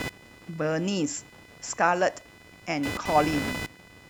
Bernice Scarlet and Colin